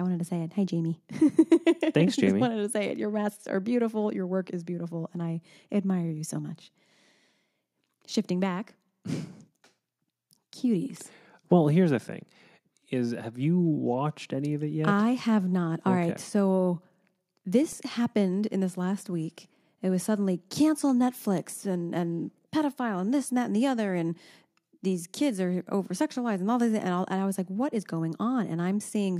I wanted to say it. Hi, Jamie. Thanks, Jamie. I just wanted to say it. Your masks are beautiful. Your work is beautiful, and I admire you so much. Shifting back, cuties. Well, here's the thing: is have you watched any of it yet? I have not. All okay. right, so this happened in this last week. It was suddenly cancel Netflix and, and pedophile and this and that and the other. And these kids are over sexualized and all this. And, all, and I was like, what is going on? And I'm seeing